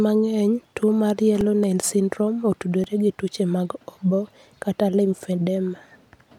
mang'eny, tuwo mar yellow nail syndrome otudore gi tuoche mag obo kata lymphedema.